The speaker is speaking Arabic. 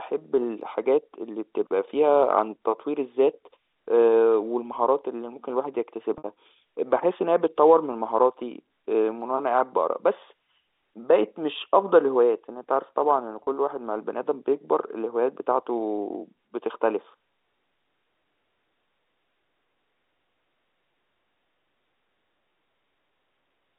بحب الحاجات اللي بتبقى فيها عن تطوير الذات آه، والمهارات اللي ممكن الواحد يكتسبها بحس إن هي بتطور من مهاراتي آه، من وأنا قاعد بقرا بس بقت مش أفضل الهوايات إن أنت عارف طبعا إن كل واحد مع البني آدم بيكبر الهوايات بتاعته بتختلف